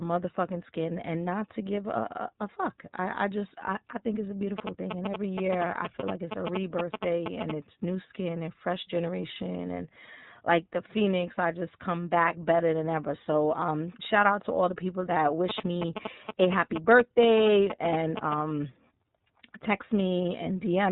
motherfucking skin and not to give a, a, a fuck. I, I just, I, I think it's a beautiful thing. And every year I feel like it's a rebirth day and it's new skin and fresh generation. And like the Phoenix, I just come back better than ever. So, um, shout out to all the people that wish me a happy birthday and, um, text me and DM